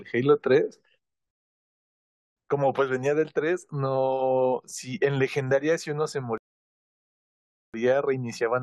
Halo 3, como pues venía del 3, no, si en legendaria si uno se moría, reiniciaban